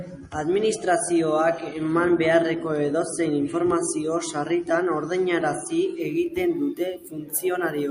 Administrazioak eman beharreko edozein informazio sarritan ordainarazi egiten dute funtzionarioek.